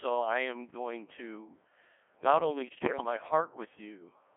so I am going to not only share my heart with you,